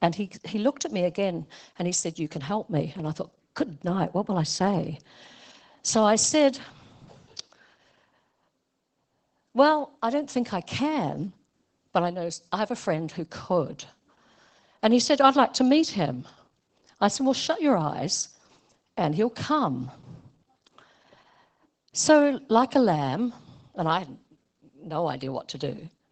And he, he looked at me again and he said, You can help me. And I thought, Good night, what will I say? So I said, Well, I don't think I can but I know I have a friend who could. And he said, I'd like to meet him. I said, Well, shut your eyes and he'll come. So, like a lamb, and I had no idea what to do,